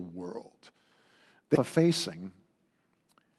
world. They effacing,